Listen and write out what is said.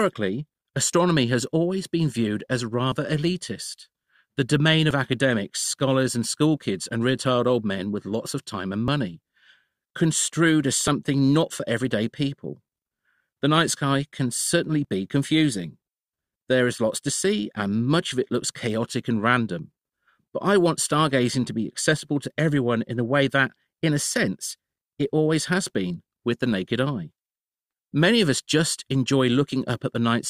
Historically, astronomy has always been viewed as rather elitist, the domain of academics, scholars, and schoolkids, and retired old men with lots of time and money, construed as something not for everyday people. The night sky can certainly be confusing. There is lots to see, and much of it looks chaotic and random. But I want stargazing to be accessible to everyone in a way that, in a sense, it always has been with the naked eye. Many of us just enjoy looking up at the night